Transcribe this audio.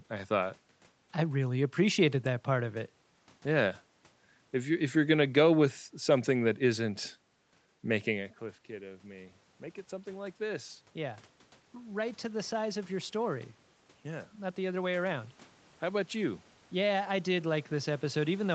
I thought I really appreciated that part of it. Yeah, if you if you're gonna go with something that isn't making a cliff kid of me, make it something like this. Yeah, right to the size of your story. Yeah, not the other way around. How about you? Yeah, I did like this episode, even though